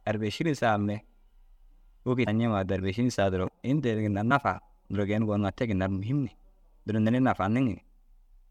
arba êširin sa mire wôkid ñeŋoo arba êširin sa duro ini dêri ginna nafaa duro geenim gonuŋa te ginna ru muhim ni duro neere nafa niŋi ni.